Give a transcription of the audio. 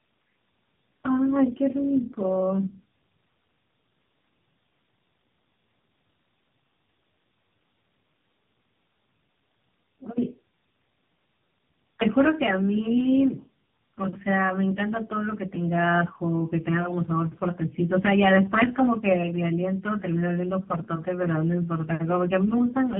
Ay, qué rico. Oye, Te juro que a mí, o sea, me encanta todo lo que tenga ajo, que tenga como sabor fuertecito. O sea, ya después como que mi aliento termina oliendo fuertote, pero no importa. Como que a mí me gustan